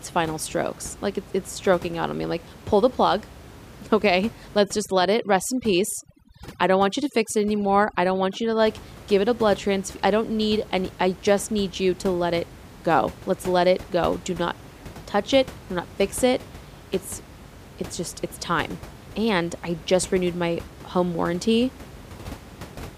its final strokes, like it's it's stroking out on me." I'm like, pull the plug, okay? Let's just let it rest in peace. I don't want you to fix it anymore. I don't want you to like give it a blood transfusion. I don't need any. I just need you to let it go. Let's let it go. Do not touch it, do not fix it. It's it's just it's time. And I just renewed my home warranty.